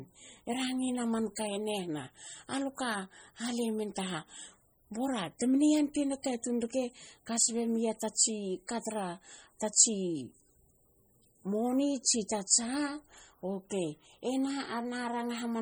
ren?E rangina manka e nehna? Aluka halin men taha? Bora temne yantueina katun rke kasbe mia tatsi katra tatsi niomi tsi tats ha okei ena ranga hamansa